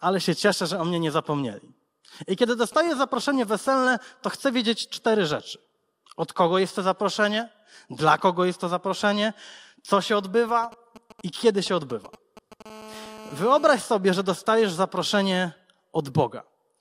Ale się cieszę, że o mnie nie zapomnieli. I kiedy dostaję zaproszenie weselne, to chcę wiedzieć cztery rzeczy. Od kogo jest to zaproszenie? Dla kogo jest to zaproszenie? Co się odbywa? I kiedy się odbywa? Wyobraź sobie, że dostajesz zaproszenie od Boga.